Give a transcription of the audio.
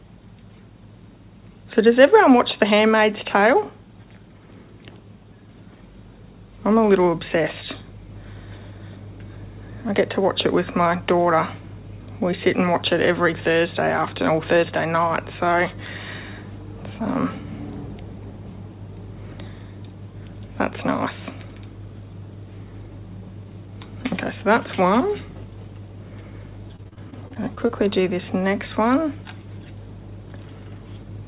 So does everyone watch The Handmaid's Tale? I'm a little obsessed. I get to watch it with my daughter. We sit and watch it every Thursday afternoon, or Thursday night, so um, that's nice. Okay, so that's one. I'm going to quickly do this next one.